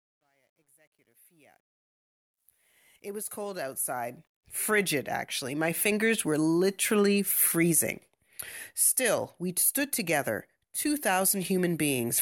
via executive fiat. It was cold outside, frigid actually. My fingers were literally freezing. Still, we stood together, 2,000 human beings